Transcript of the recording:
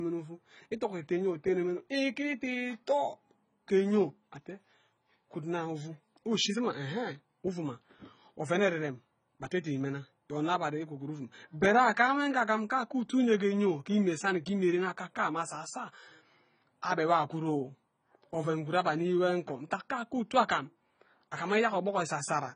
mme nje afun ito ke etho enyo tene gbi ki itoito ke eyo ashi rima afu mma oven ererem abhe dimi mme nna yen onno abe are eguud uvuma awo jen ayam ka ke utu nje ke imi yon imbie chani then akaka ayo mma asasa anyo abhe wo a oven gwud abhe amim nwo ke ngor nta kake aya utu agam nke nta agam eyak obok esesara